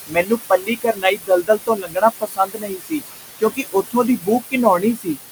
ਮੈਨੂੰ ਪੱਲੀਕਰਨਾਈ ਦਲਦਲ ਤੋਂ ਲੰਘਣਾ ਪਸੰਦ ਨਹੀਂ ਸੀ ਕਿਉਂਕਿ ਉੱਥੋਂ ਦੀ ਬੂ ਘਿਣਾਉਣੀ ਸੀ।